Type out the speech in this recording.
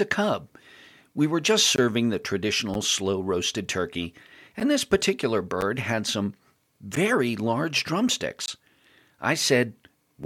a cub. We were just serving the traditional slow roasted turkey, and this particular bird had some very large drumsticks. I said,